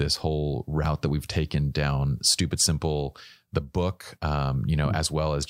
this whole route that we've taken down Stupid Simple, the book, um, you know, mm -hmm. as well as